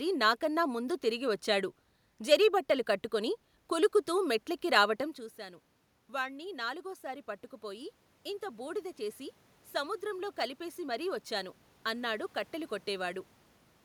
నాకన్నా ముందు తిరిగివచ్చాడు. జరీబట్టలు కట్టుకుని కులుకుతూ మెట్లెక్కి రావటం చూశాను. వాణ్ణి నాలుగోసారి పట్టుకుపోయి, ఇంత బూడిదచేసి సముద్రంలో కలిపేసి మరీవచ్చాను, అన్నాడు కట్టెలు కొట్టేవాడు.